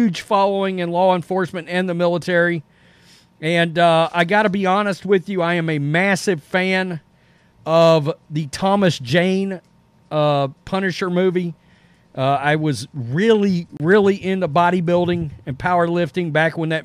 following in law enforcement and the military. And uh, I got to be honest with you, I am a massive fan of the Thomas Jane uh, Punisher movie. Uh, I was really, really into bodybuilding and powerlifting back when that